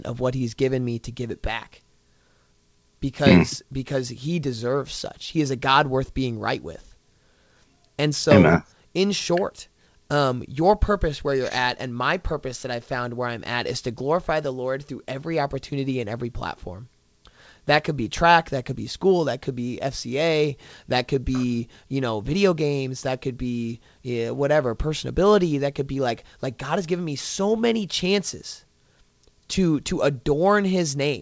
of what he's given me to give it back. Because because he deserves such. He is a god worth being right with. And so, Amen. in short, um, your purpose where you're at and my purpose that I found where I'm at is to glorify the Lord through every opportunity and every platform. That could be track, that could be school, that could be FCA, that could be you know video games, that could be yeah, whatever personability, that could be like like God has given me so many chances to to adorn His name,